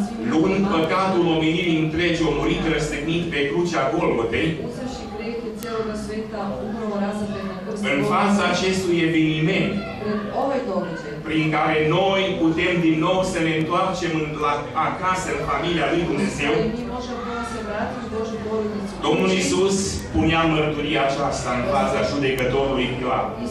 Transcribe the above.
luând păcatul omenirii întregi, omorit, murit răstignit pe crucea Golgotei, în fața acestui eveniment, prin care noi putem din nou să ne întoarcem în, acasă, în familia Lui Dumnezeu, Domnul Isus punea mărturia aceasta în fața judecătorului Pilat.